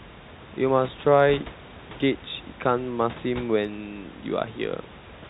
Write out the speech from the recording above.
you must try ikan Masin when you are here